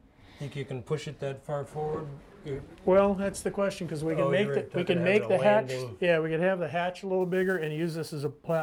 Think you can push it that far forward? Well, that's the question because we can oh, make the we can make the hatch. Yeah, we could have the hatch a little bigger and use this as a plat